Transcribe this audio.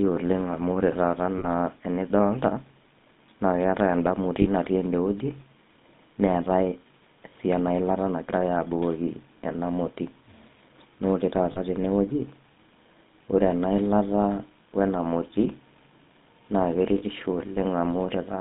oleng amu ore taata enaa enidolta naa keetae enda moti natii ende wueji neetae sii ena ilata nagirae abukoki ena moti nore taata tenewoji ore ena ilata wena moti naa keretisho oleng amu ore